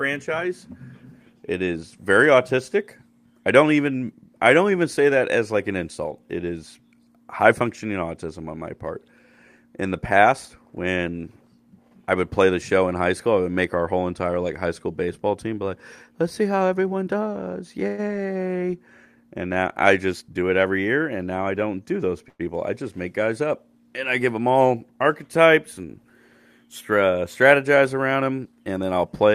franchise. It is very autistic. I don't even I don't even say that as like an insult. It is high functioning autism on my part. In the past, when I would play the show in high school. I would make our whole entire like high school baseball team, be like, let's see how everyone does. Yay. And now I just do it every year and now I don't do those people. I just make guys up and I give them all archetypes and stra- strategize around them and then I'll